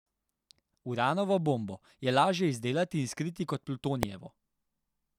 Uranovo bombo je lažje izdelati in skriti kot plutonijevo.